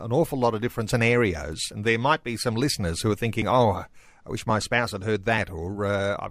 an awful lot of different scenarios. And there might be some listeners who are thinking, oh, I wish my spouse had heard that, or uh, I've